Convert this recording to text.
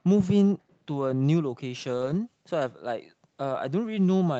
move in to a new location so I've like uh I don't really know my